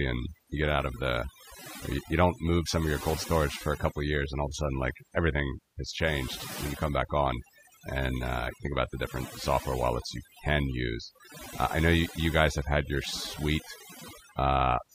and you get out of the you don't move some of your cold storage for a couple years and all of a sudden like everything has changed when you come back on and uh, think about the different software wallets you can use. Uh, I know you, you guys have had your suite uh,